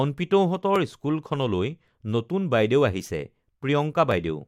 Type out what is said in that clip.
কণপিতৌহতঁৰ স্কুলখনলৈ নতুন বাইদেউ আহিছে প্ৰিয়ংকা বাইদেউ